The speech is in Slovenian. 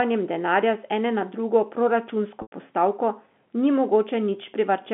denarja z ene na drugo proračunsko postavko ni mogoče nič